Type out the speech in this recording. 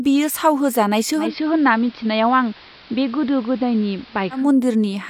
बेयो साव होजानायसो होन्ना मोन्थिनायाव आं बे गोदो गोदायनि बायखोन्दा मन्दिरनि